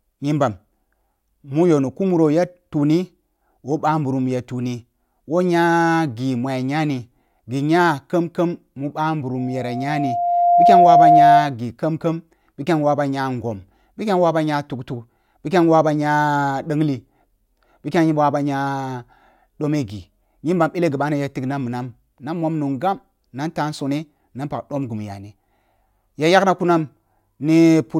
nyinbam mu yoh ni ku muro ya tinu moh bah nburum ya tuni woj nya ghi mu ya nyani gh nya kam-kam mu bah nburum yara nyani biken ulaba nya ghi kan-kam biken waba nya nguwan bikon waba nya tugtug bike wa ba nya ɗagli biken wa ba nya done ghi nyimba bele ghi ban ya tigna minam na mom nungham nan tah nsone na npak jom ghi mu yani, ya yakna kumam ni pur